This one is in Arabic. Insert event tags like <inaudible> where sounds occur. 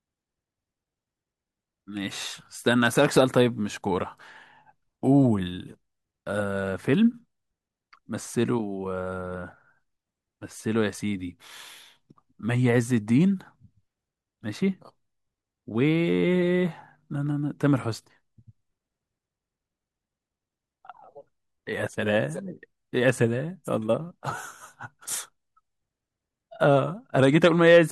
ماشي استنى اسالك سؤال طيب مش كوره قول آه فيلم مثله آه، مثله يا سيدي مي عز الدين ماشي و لا لا لا تامر حسني يا سلام يا سلام الله <laughs> اه انا جيت اقول مي عز